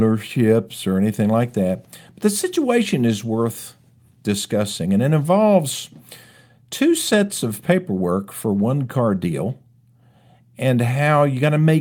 dealerships or anything like that. But the situation is worth discussing, and it involves two sets of paperwork for one car deal and how you got to make